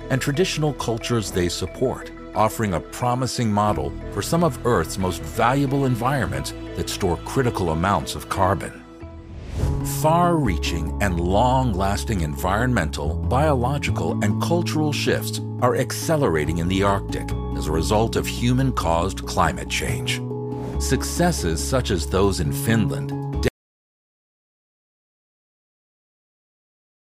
and traditional cultures they support, offering a promising model for some of Earth's most valuable environments that store critical amounts of carbon. Far-reaching and long-lasting environmental, biological, and cultural shifts are accelerating in the Arctic as a result of human-caused climate change. Successes such as those in Finland